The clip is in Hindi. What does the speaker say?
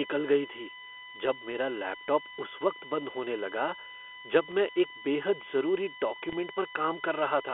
निकल गई थी जब मेरा लैपटॉप उस वक्त बंद होने लगा जब मैं एक बेहद ज़रूरी डॉक्यूमेंट पर काम कर रहा